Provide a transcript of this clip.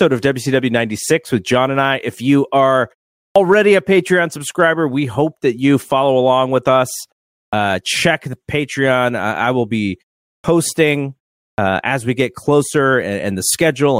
of WCW 96 with John and I. If you are already a Patreon subscriber, we hope that you follow along with us. Uh, check the Patreon. Uh, I will be posting uh, as we get closer and, and, the schedule